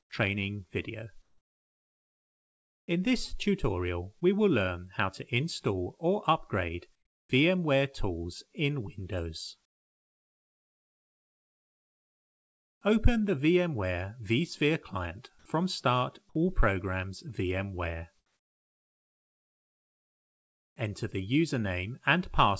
training video. In this tutorial we will learn how to install or upgrade VMware tools in Windows. Open the VMware vSphere client from Start All Programs VMware. Enter the username and